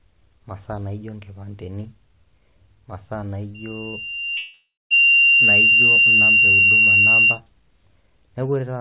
imasaa naijio inkipandeni imasaa naijio, inaijio inamba e huduma namba neku ore